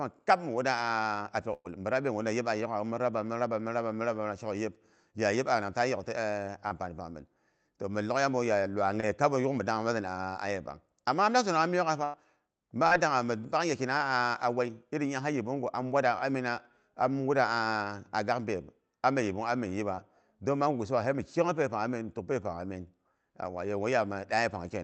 pang mi wuda a pyok bul, mi rap yeguna yip ayoghawu, min raba, min raba min raba shok yip, shok yip amang ta yok ti e ampani pang nan min. Mi lokyiya bung ya lwai nyawu kabom mi dang mizina ayepang ama ama sonong am miyok'. gha fa. Maa daangha da mi bakye kina a wuei iri nyanghi yibungu am wada am ani na a gak myep, ame yibung a min yiba. Dong mang gwihi gwa hei mi kyongyoi paeipanghamin mi tukpii peipang